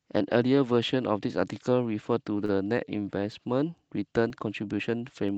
an earlier version of this article referred to the net investment return contribution framework